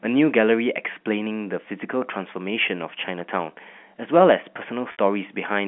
a new gallery explaining the physical transformation of Chinatown as well as personal stories behind